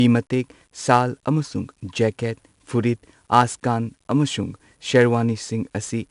ꯃꯇꯦꯛ, ꯁꯥꯜ ꯑꯃꯁꯨꯡ ꯖꯦꯀꯦꯠ, ꯐꯨꯔꯤꯠ, ꯑꯆꯀꯟ ꯑꯃꯁꯨꯡ ꯁꯦꯔꯋꯥꯅꯤꯁꯤꯡ ꯑꯁꯤ